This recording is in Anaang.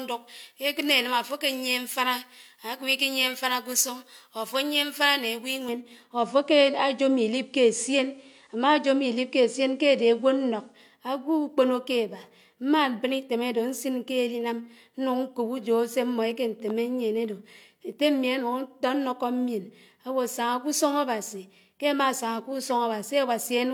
ñdùk, énénám áfòkéyiè mfáná né ágwó íwén or áfóke jémó ílíb k’éssién ámá jómó ílíb k’éssién ké ádé ágwó ñnók, ágwùkpònòkè ábá mmábén ítém ádò ñsín ké á lñnám, ñnùñ ñkòb ájó sè ámó éké ñtémé ádó, étémí ánùñ áñnókó mién áwó sáñá k’ùsùñ Ábásì, ké ámá ásáná k’ùsùñ Áwásí Áwáá